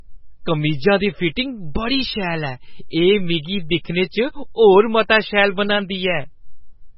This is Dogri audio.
कमीजा दा फिटिङ बड़ी शैल ऐ। एह् मिगी दिक्खने च होर मता शैल बनांदी ऐ।